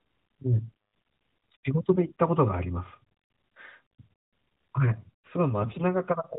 うん仕事で行ったことがあります。はい。すごい街中からこ